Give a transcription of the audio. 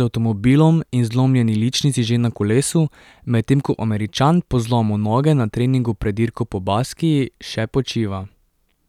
z avtomobilom in zlomljeni ličnici že na kolesu, medtem ko Američan po zlomu noge na treningu pred dirko po Baskiji še počiva.